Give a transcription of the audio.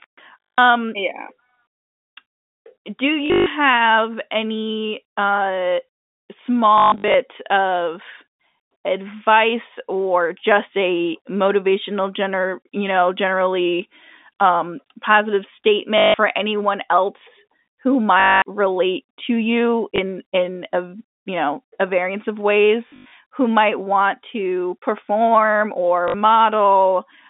um, yeah. Do you have any uh, small bit of advice or just a motivational gener you know generally um, positive statement for anyone else who might relate to you in in a you know a variance of ways who might want to perform or model